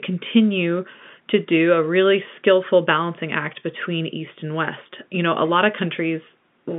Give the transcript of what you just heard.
continue to do a really skillful balancing act between East and West. You know, a lot of countries